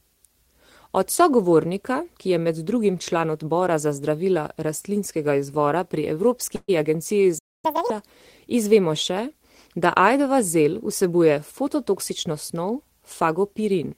Od sogovornika, ki je med drugim član Odbora za zdravila rastlinskega izvora pri Evropski agenciji za zdravila, izvemo še, da ajdova zel vsebuje fototoksično snov fagopirin.